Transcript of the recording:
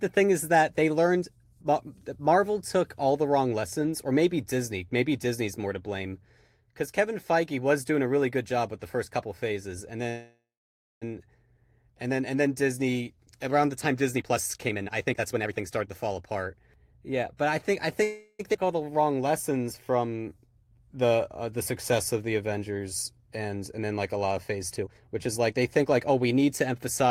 the thing is that they learned Marvel took all the wrong lessons, or maybe Disney. Maybe Disney's more to blame, because Kevin Feige was doing a really good job with the first couple phases, and then, and then, and then Disney. Around the time Disney Plus came in, I think that's when everything started to fall apart. Yeah, but I think I think they took all the wrong lessons from the uh, the success of the Avengers and and then like a lot of Phase Two, which is like they think like, oh, we need to emphasize